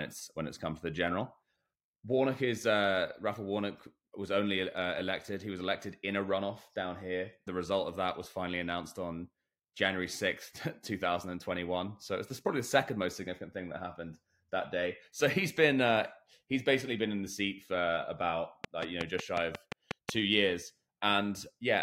it's when it's come to the general. Warnock is uh, Raphael Warnock was only uh, elected. He was elected in a runoff down here. The result of that was finally announced on January sixth, two thousand and twenty-one. So it's probably the second most significant thing that happened that day. So he's been uh, he's basically been in the seat for about like, you know just shy of two years. And yeah,